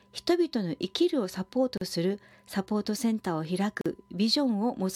人々の生きるをサポートするサポートセンターを開くビジョンを持つ